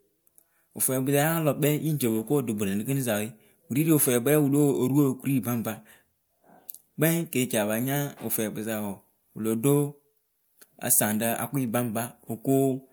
wɨfwɛɛkpɨ sa ya lɔ kpɛŋ yɨŋ copoko ɖɨ boronikɨŋɖɨsa we, wɨ ri rɨ wɨfwɛɛkpǝ rɛŋ wɨ lóo ru okuri baŋba. Kpɛŋ ke capa nya wɨfwɛɛkpɨ sa wɔɔ wɨlo ɖo asaŋɖɨ akʊŋyɩ baŋba oko